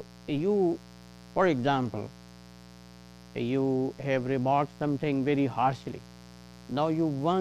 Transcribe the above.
you for example you have remarked something very harshly now you want